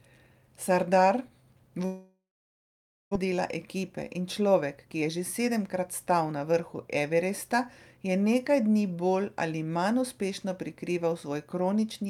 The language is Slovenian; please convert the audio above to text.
Sardar, dela ekipe in človek, ki je že sedemkrat stal na vrhu Everesta, je nekaj dni bolj ali manj uspešno prikrival svoj kronični